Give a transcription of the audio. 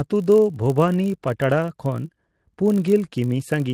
ᱟ.ᱛᱩ ᱫᱚ ᱵᱷᱚᱵᱟᱱᱤᱯᱟᱴᱬᱟ ᱠᱷᱚᱱ ᱯᱩᱱᱜᱮᱞ ᱠᱤᱢᱤ. ᱥᱟᱝᱜᱤᱧᱻᱟ।